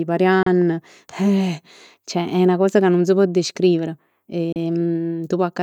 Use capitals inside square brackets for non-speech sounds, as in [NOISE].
pariann, [HESITATION] ceh è 'na cosa ca nun s' pò descrivere e [HESITATION] t'può accattà